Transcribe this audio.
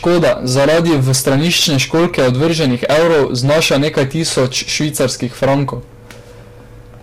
Škoda zaradi v straniščne školjke odvrženih evrov znaša nekaj tisoč švicarskih frankov.